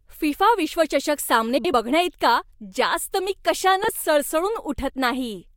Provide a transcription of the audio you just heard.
FIFA विश्वचषक सामने बघण्याइतका जास्त मी कशानंच सळसळून उठत नाही.